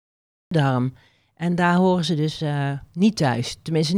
darm. En daar horen ze dus eh, niet thuis. Tenminste,